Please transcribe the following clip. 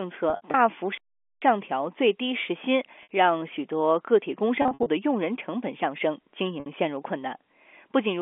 策，大幅上调最低时薪，让许多个体工商户的用人成本上升，经营陷入困难。不仅如